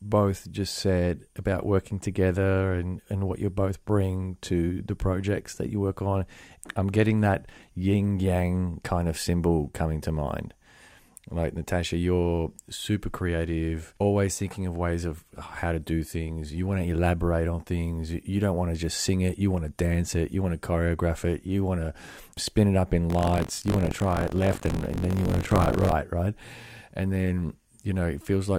both just said about working together and, and what you both bring to the projects that you work on, I'm getting that yin yang kind of symbol coming to mind. Like Natasha, you're super creative, always thinking of ways of how to do things. You want to elaborate on things. You don't want to just sing it. You want to dance it. You want to choreograph it. You want to spin it up in lights. You want to try it left and, and then you want to try it right, right? And then you know, it feels like